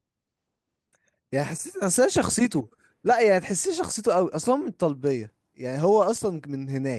يعني حسيت اصل هي شخصيته لا يعني تحسيه شخصيته قوي اصلا من الطلبيه يعني هو اصلا من هناك